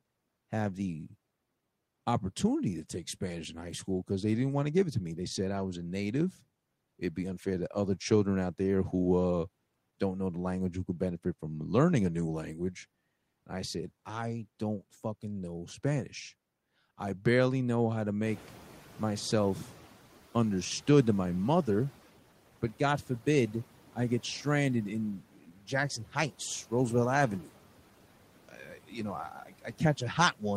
have the opportunity to take Spanish in high school because they didn't want to give it to me. They said I was a native. It'd be unfair to other children out there who uh, don't know the language who could benefit from learning a new language. And I said, I don't fucking know Spanish. I barely know how to make myself understood to my mother but God forbid I get stranded in uh, Jackson Heights, Roosevelt Avenue. Uh, you know, I, I catch a hot one